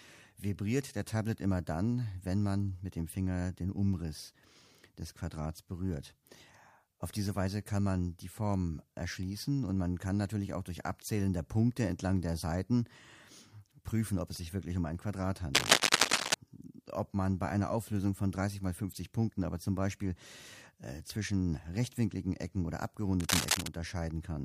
vibriert der Tablet immer dann, wenn man mit dem Finger den Umriss des Quadrats berührt. Auf diese Weise kann man die Form erschließen und man kann natürlich auch durch Abzählen der Punkte entlang der Seiten prüfen, ob es sich wirklich um ein Quadrat handelt ob man bei einer Auflösung von 30 mal 50 Punkten, aber zum Beispiel äh, zwischen rechtwinkligen Ecken oder abgerundeten Ecken unterscheiden kann.